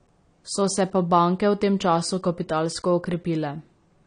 So se pa banke v tem času kapitalsko okrepile.